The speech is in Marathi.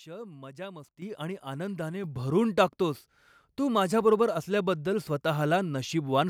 मजामस्ती आणि आनंदाने भरून टाकतोस. तू माझ्याबरोबर असल्याबद्दल स्वतहाला नशीबवान